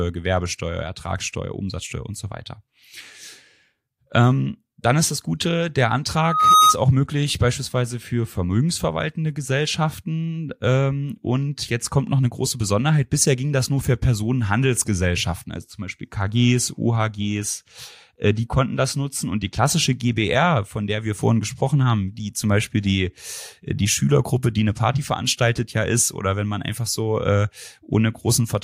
Gewerbesteuer, Ertragssteuer, Umsatzsteuer und so weiter. Ähm, dann ist das Gute, der Antrag ist auch möglich beispielsweise für vermögensverwaltende Gesellschaften. Ähm, und jetzt kommt noch eine große Besonderheit. Bisher ging das nur für Personenhandelsgesellschaften, also zum Beispiel KGs, OHGs, äh, die konnten das nutzen. Und die klassische GBR, von der wir vorhin gesprochen haben, die zum Beispiel die, äh, die Schülergruppe, die eine Party veranstaltet ja ist, oder wenn man einfach so äh, ohne großen